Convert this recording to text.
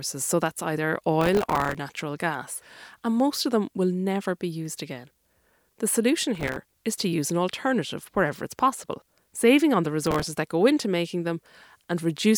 so that's either oil or natural gas, and most of them will never be used again. The solution here is to use an alternative wherever it's possible, saving on the resources that go into making them and reducing